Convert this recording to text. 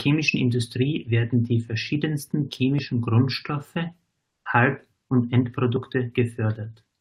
chemischen Industrie werden die verschiedensten chemischen Grundstoffe, Halb- und Endprodukte gefördert.